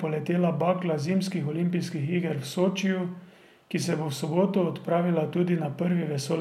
poletela bakla zimskih olimpijskih iger v Sočiju, ki se bo v soboto odpravila tudi na prvi vesoljski